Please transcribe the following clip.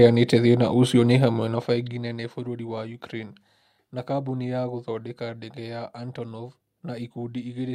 ciheanĩte thĩna ũcio nĩ hamwe na bengĩ nene bũrũri wa ukraine, na kambuni ya gũthodeka ndege ya Antonov na ikundi igĩrĩ